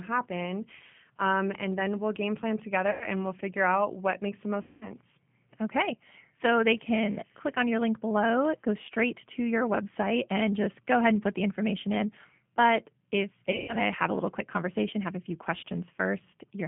happen um, and then we'll game plan together and we'll figure out what makes the most sense. Okay. So they can click on your link below, go straight to your website, and just go ahead and put the information in. But if they want to have a little quick conversation, have a few questions first, you're